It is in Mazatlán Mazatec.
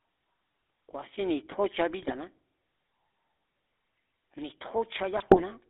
ku̱a̱sín ni̱tjóchaa bída̱ná, ni̱tjóchaa yájuná,